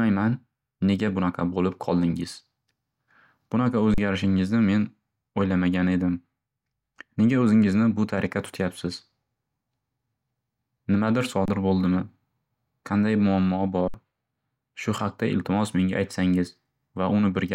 Bilmayman, nega bunaqa bo'lib qoldingiz? Bunaqa o'zgarishingizni men o'ylamagan edim. Nega o'zingizni bu tariqa tutyabsiz? Nimadir sodir bo'ldimi? Qanday muammo bor? Shu haqda iltimos menga aytsangiz va uni birga